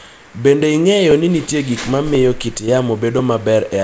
Bende, ong'eyo ni nitie gik ma miyo kit yamo bedo maber e